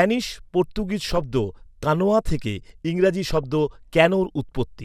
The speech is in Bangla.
স্প্যানিশ পর্তুগিজ শব্দ 'কানোয়া' থেকে ইংরাজী শব্দ 'ক্যানো'র উৎপত্তি।